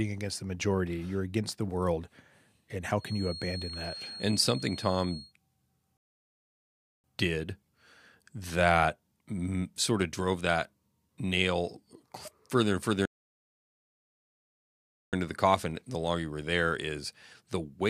against the majority. You're against the world, and how can you abandon that? And something Tom did that m- sort of drove that nail further and further into the coffin the longer you were there is the way